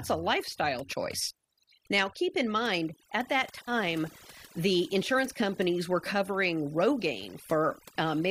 a lifestyle choice. Now, keep in mind, at that time, the insurance companies were covering Rogaine for uh, male